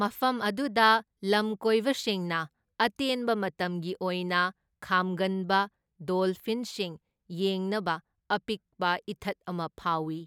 ꯃꯐꯝ ꯑꯗꯨꯗ ꯂꯝꯀꯣꯏꯕꯁꯤꯡꯅ ꯑꯇꯦꯟꯕ ꯃꯇꯝꯒꯤ ꯑꯣꯏꯅ ꯈꯥꯝꯒꯟꯕ ꯗꯣꯜꯐꯤꯟꯁꯤꯡ ꯌꯦꯡꯅꯕ ꯑꯄꯤꯛꯄ ꯏꯊꯠ ꯑꯃ ꯐꯥꯎꯏ꯫